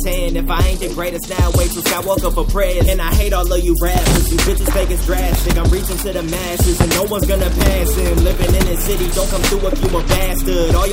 pretend. If I ain't the greatest now, wait till Skywalker for prayers. And I hate all of you rappers, you bitches fake is drastic. I'm reaching to the masses, and no one's gonna pass him. Living in the city, don't come through if you a bastard. All